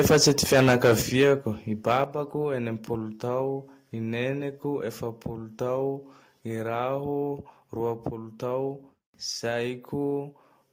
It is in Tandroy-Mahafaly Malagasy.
Efatse ty fianakavaiako: i Babako Enimpolo tao, i Neniko efapolo tao, i raho Roapolo tao, Zaiko